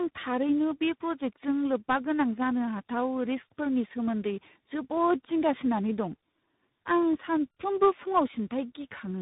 आं थारैनो बे प्र'जेक्टजों लोब्बागोनां जानो हाथाव रिस्कफोरनि सोमोन्दै जोबोद जिंगासिनानै दं, आं सानफ्रोमबो फुंआवसिनथाय गिखाङो।